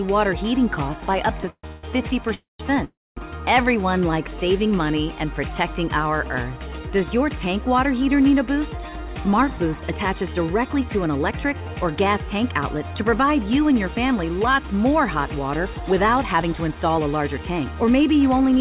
water heating costs by up to 50%. Everyone likes saving money and protecting our Earth. Does your tank water heater need a boost? Smart Boost attaches directly to an electric or gas tank outlet to provide you and your family lots more hot water without having to install a larger tank. Or maybe you only need